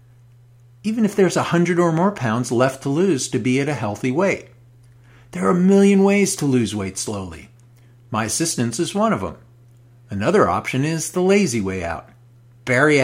even if there's 100 or more pounds left to lose to be at a healthy weight. There are a million ways to lose weight slowly. My assistance is one of them. Another option is the lazy way out bariatric